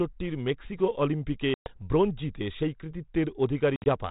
আটষট্টির Mexico অলিম্পিকে bronze জিতে, সেই কৃতিত্বের অধিকারী জাপান